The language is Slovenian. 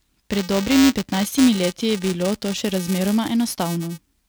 Pred dobrimi petnajstimi leti je bilo to še razmeroma enostavno.